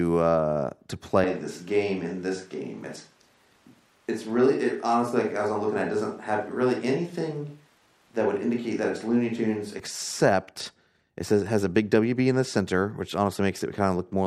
uh, to play this game in this game. It's it's really it, honestly like as I'm looking at it, it doesn't have really anything that would indicate that it's Looney Tunes except it says it has a big WB in the center, which honestly makes it kind of look more